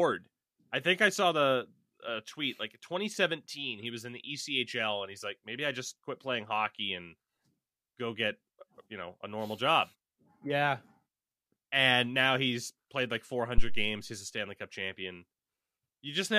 Gourde, I think I saw the uh, tweet like 2017. He was in the ECHL, and he's like, maybe I just quit playing hockey and go get you know a normal job. Yeah, and now he's played like 400 games. He's a Stanley Cup champion. You just